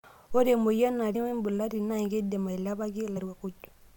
Ore emoyian natii embulati naa keidim ailepaki lairakuj.